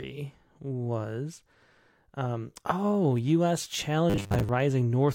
was um, oh, U.S. challenged by rising North